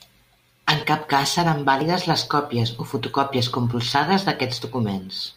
En cap cas seran vàlides les còpies o fotocòpies compulsades d'aquests documents.